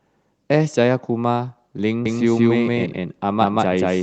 S Jayakumar Ling Siew May and Ahmad Jais